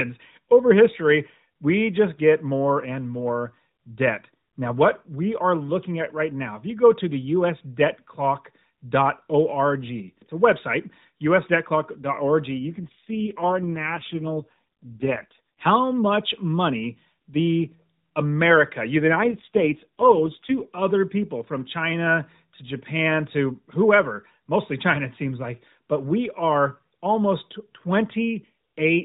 Over history, we just get more and more debt. Now, what we are looking at right now, if you go to the usdebtclock.org, it's a website, usdebtclock.org, you can see our national debt, how much money the America, the United States owes to other people from China to Japan to whoever, mostly China, it seems like, but we are almost $28